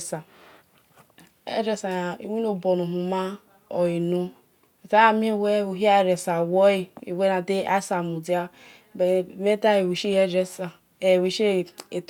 dressa headdressa iwinobor-nor huma ole nor dar mie wel ebho hia rere sa wole ewe-rade asabor mudia but ebime-daghe bhi-shie